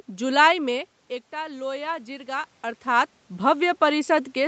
जुलाइमे एकटा लोया जिर्गा अर्थात भव्य परिषद के